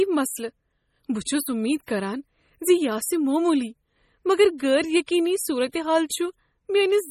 مسلہٕ۔ بہٕ چھس امید کران ز یہ آسہ معمولی، مگر غیر یقینی صورتحال چھ میٲنس